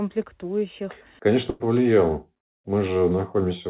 комплектующих? Конечно, повлиял. Мы же находимся